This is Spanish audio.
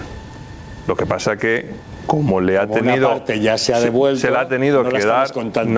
Lo que pasa que, como le ha tenido... ya se ha devuelto, se, la ha tenido que dar, no